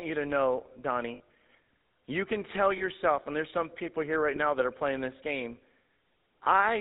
you to know, Donnie, you can tell yourself, and there's some people here right now that are playing this game, I